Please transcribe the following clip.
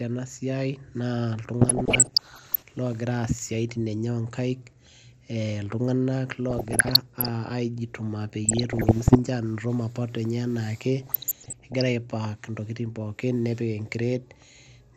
tena siai naa iltungank loogira aas isiatin enye oonkaik, iltungank oogira aejituma peyie etumoki sii ninche aanoto mapato enye anaake, egira I park nepiki e crate.